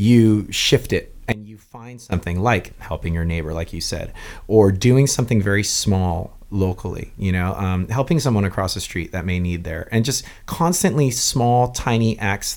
you shift it and you find something like helping your neighbor, like you said, or doing something very small locally, you know, um, helping someone across the street that may need there, and just constantly small, tiny acts